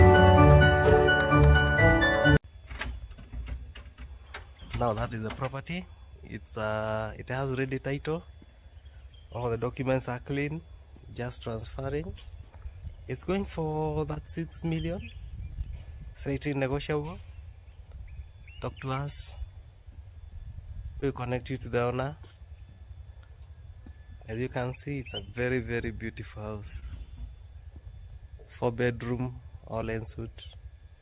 now that is a property it's uh, it has ready title all the documents are clean just transferring it's going for that 6 million slightly negotiable talk to us we'll connect you to the owner as you can see it's a very very beautiful house four bedroom all ensuite.